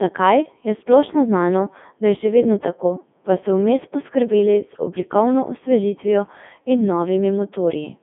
Zakaj, je splošno znano, da je še vedno tako, pa so vmes poskrbeli z oblikovno osvežitvijo in novimi motorji.